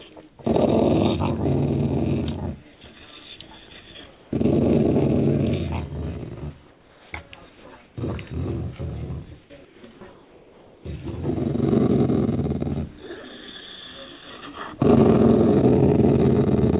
um,